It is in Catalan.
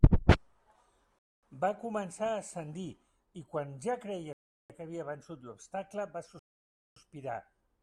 Va començar a ascendir i, quan ja creia que havia vençut l'obstacle, va sospirar,